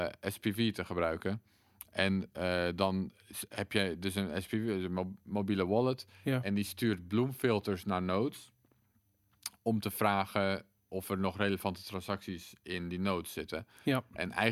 SPV te gebruiken. En eh, dan heb je dus een SPV, dus een mobiele wallet. En die stuurt bloemfilters naar nodes. Om te vragen of er nog relevante transacties in die nodes zitten. Ja. En